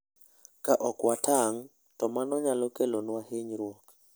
Ka ok watang', to mano nyalo kelonwa hinyruok.